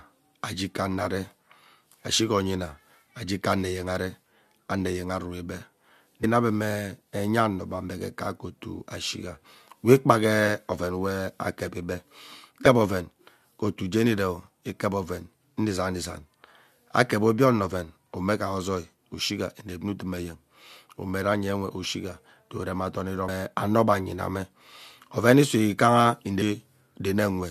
aje ike ano aree ashiga oyina aje ike ano eyen aree ano eyen arei ebe nnyene abe mme enya ano be amee ke kaeke otuo ashiga. We kpagee ovenwe akevi be, ikeve oven ghee otuo jeni ereeo ikep oven ani zaani zaan akevi obio ono oven mme ghai ozoi ushu gha inep mme udum eyen umeranyewe ushigha son rem adon erom ano be anyena mme oven isuo eghaa inep ugee deene nwet